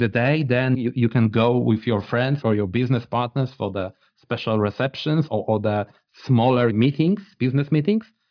the day. Then you, you can go with your friends or your business partners for the special receptions or, or the smaller meetings, business meetings.